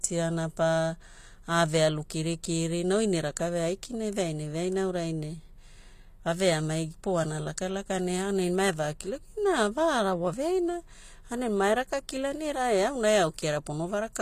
wa